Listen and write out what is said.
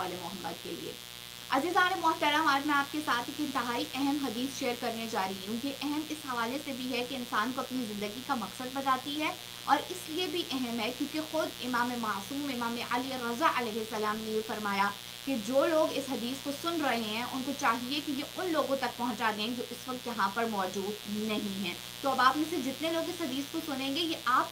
वाल मोहम्मद के लिए अजीज़ार मोहतरम आज मैं आपके साथ एक इंतहाई अहम हदीस शेयर करने जा रही हूँ ये अहम इस हवाले से भी है कि इंसान को अपनी ज़िंदगी का मकसद बताती है और इसलिए भी अहम है क्योंकि ख़ुद इमाम मासूम इमाम अली रज़ा सलाम ने यह फरमाया कि जो लोग इस हदीस को सुन रहे हैं उनको चाहिए कि ये उन लोगों तक पहुँचा दें जो इस वक्त यहाँ पर मौजूद नहीं हैं तो अब आप में से जितने लोग इस हदीस को सुनेंगे ये आपके